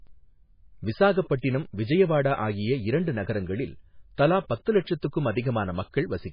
விசாகப்பட்டினம், விஜயவாடா ஆகிய இரண்டு நகரங்களில் தலா பத்து லட்சத்துக்கும் அதிகமான மக்கள்